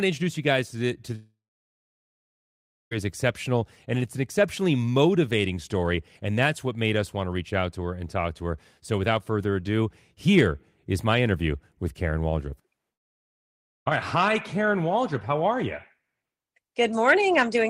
to introduce you guys to, to, is exceptional and it's an exceptionally motivating story. And that's what made us want to reach out to her and talk to her. So without further ado, here is my interview with Karen Waldrup. All right. Hi, Karen Waldrup. How are you? Good morning. I'm doing